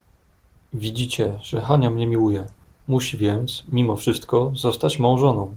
"Widzicie, że Hania mnie miłuje, musi więc, mimo wszystko, zostać mą żoną."